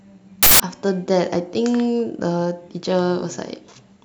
after that I think the teacher was like